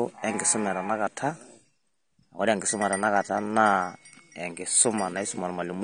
enkisuma e tanakata, amu ore enkisuma tanakata naa enkisuma naisum ormalimui